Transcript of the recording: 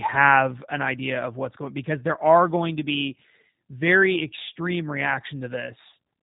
have an idea of what's going because there are going to be very extreme reaction to this